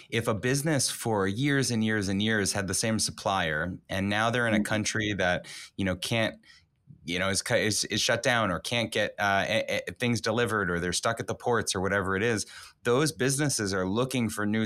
if a business for years and years and years had the same supplier and now they're in a mm-hmm. country that, you know, can't you know is, is, is shut down or can't get uh, a, a, things delivered or they're stuck at the ports or whatever it is those businesses are looking for new